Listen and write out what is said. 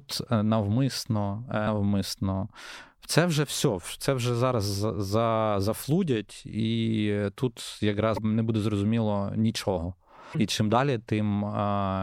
тут е, навмисно, ненавмисно. Це вже все, це вже зараз зафлудять, і тут якраз не буде зрозуміло нічого. І чим далі, тим а,